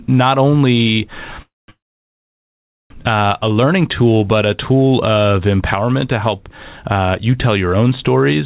not only uh, a learning tool, but a tool of empowerment to help uh, you tell your own stories,